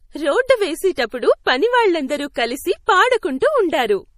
Road వేసేటప్పుడు పనివాళ్ళందరూ కలిసి పాడుకుంటూ ఉండారు.